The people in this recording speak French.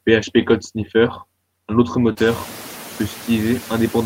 PHP Code Sniffer un autre moteur, qui peut s'utiliser indépendement